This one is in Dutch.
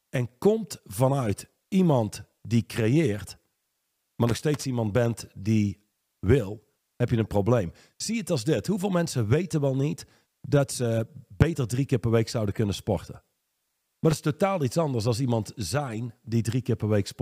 en komt vanuit iemand die creëert, maar nog steeds iemand bent die wil, heb je een probleem. Zie het als dit. Hoeveel mensen weten wel niet dat ze beter drie keer per week zouden kunnen sporten? Maar dat is totaal iets anders dan iemand zijn die drie keer per week